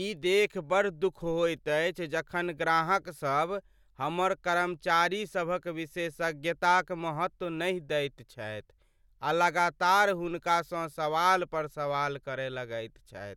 ई देखि बड़ दुख होइत अछि जखन ग्राहकसभ हमर कर्मचारीसभक विशेषज्ञताक महत्व नहि दैत छथि आ लगातार हुनकासँ सवाल पर सवाल करय लगैत छथि।